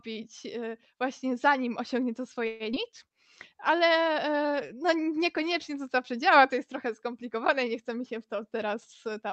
zrobić e, właśnie zanim osiągnie to swoje nic. Ale e, no, niekoniecznie to zawsze działa, to jest trochę skomplikowane i nie chcę mi się w to teraz